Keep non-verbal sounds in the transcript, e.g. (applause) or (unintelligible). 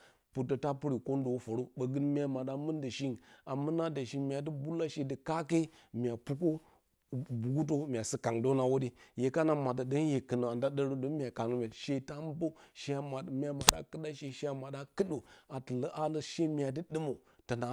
purtə ta puri kondə foro ɓogə mya maɗa mɨndə shingu a manadə shi muadɨ mbula she dɨ kake mya pukə (unintelligible) mya sɨ kandərəna hodye hye kana madə ɗə hye kɨnə auda ɗoro ɗong mya kanyə sheta mbə she amada myu madaa kiɗa she she a madə kɨɗə a tɨlə hanə she myadɨ dɨmə tonawa